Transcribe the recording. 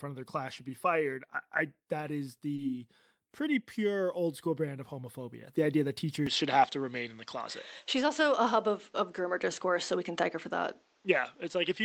front of their class should be fired, I, I that is the pretty pure old school brand of homophobia the idea that teachers should have to remain in the closet she's also a hub of, of groomer discourse so we can thank her for that yeah it's like if you if you